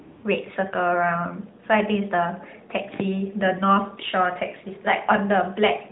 red circle around so I think its the taxi the North Shore taxi like on the black